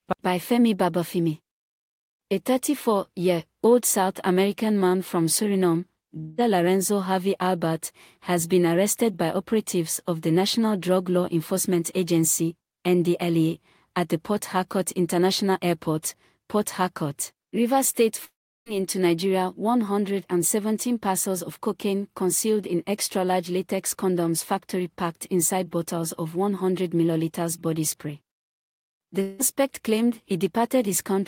by Femi Babafemi. A 34 year old South American man from Suriname, Dadda Lorenzo Harvy Albert, has been arrested by operatives of the National Drug Law Enforcement Agency, NDLEA, at the Port Harcourt International Airport, Port Harcourt, Rivers State for into Nigeria 117 parcels of cocaine concealed in extra large latex condoms factory packed inside bottles of 100 milliliters body spray. The suspect claimed he departed his country,